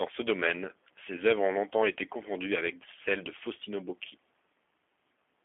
Dans ce domaine, ses œuvres ont été longtemps confondues avec celles de Faustino Bocchi.